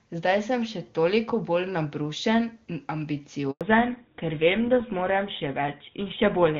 Zdaj sem še toliko bolj nabrušen in ambiciozen, ker vem, da zmorem še več in še bolje.